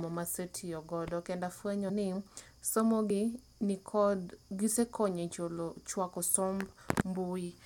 ma asetiyo go kendo afwenyo ni somo gi nikod, gisekonyo e chwako somb mbui